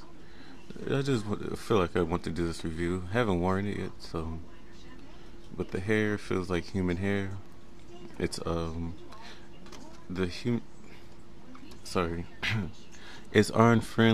I just feel like I want to do this review. I haven't worn it yet, so. But the hair feels like human hair. It's um the hum sorry. it's iron friendly